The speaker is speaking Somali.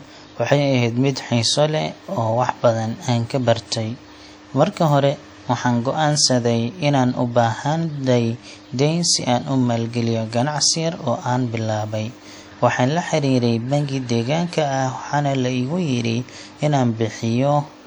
waxay ahayd mid xiiso leh oo wax badan aan ka bartay. Marka hore, waxaan go’aansaday inaan u baahnahay deyn si aan u maalgeliyo ganacsi yar oo aan bilaabay. Waxaan la xiriiray bangi deegaanka ah, waxaana la igu yiri inaan buuxiyo